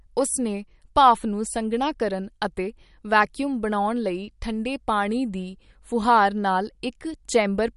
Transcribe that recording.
ਉਸ ਨੇ ਭਾਫ਼ ਨੂੰ ਸੰਘਣਾ ਕਰਨ ਅਤੇ ਵੈਕਯੂਮ ਬਣਾਉਣ ਲਈ ਠੰਢੇ ਪਾਣੀ ਦੀ ਫੁਹਾਰ ਨਾਲ ਇਕ ਚੈਂਬਰ